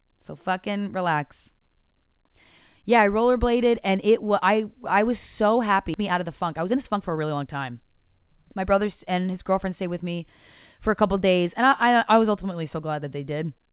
So fucking relax. Yeah, I rollerbladed and it was I I was so happy. me out of the funk. I was in this funk for a really long time. My brother and his girlfriend stayed with me for a couple days and I, I I was ultimately so glad that they did.